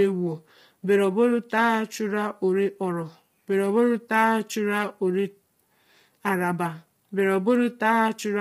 e-wo bere obo ree haa a-chuu re ō re o-ro bere obo ree haa a-chuu re ō re aa ra ba bere obo ree haa a-chuu